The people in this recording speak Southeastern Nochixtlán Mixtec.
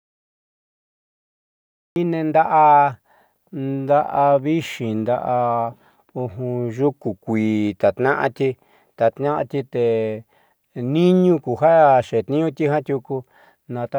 meeniinne nda'a nda'a viixi ndaá yukukuii tatnaáti tatnaáti te niiñu kuja xeetniiñuti jiaa tiuku